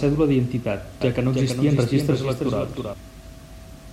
cèdula d'identitat, ja que no existien registres electorals.